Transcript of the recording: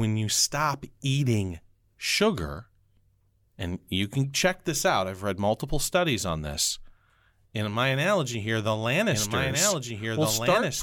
when you stop eating sugar, and you can check this out, I've read multiple studies on this. In my analogy here, the Lannisters will start